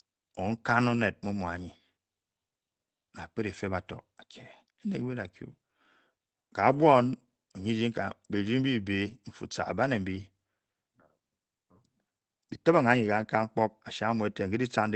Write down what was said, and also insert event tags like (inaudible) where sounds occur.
okan onel nuni mou ayen (hesitation) a phele pē batar ba ku ika bun o-ye ji bading babe ga bun be tempin inye le la tan le